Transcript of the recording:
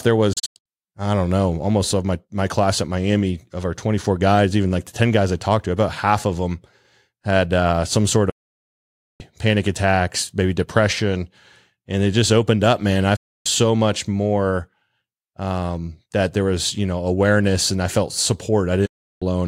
there was I don't know, almost of my my class at Miami of our 24 guys, even like the 10 guys I talked to, about half of them had uh, some sort panic attacks, maybe depression, and it just opened up, man. I so much more um, that there was you know awareness and I felt support. I didn't alone,